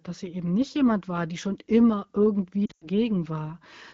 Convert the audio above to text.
dass sie eben nicht jemand war, die schon immer irgendwie dagegen war.